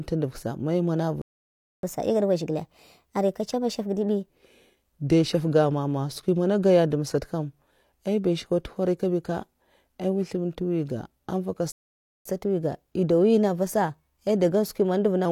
ntu ndev gasa mai mana eh vadh'sa eh gad nwa zhigile arai nka nchamai nshaffga dibi dai nshaff ga amama. skwimana ah gaya dhumsata kam ai nyiba nshka ntu nhwari kabi kam, ah ngwozlem n'twiga ava stad n ntwi ga eh dow nwin nenga avasa ai ndwo gan skwi man n'ndev nenga n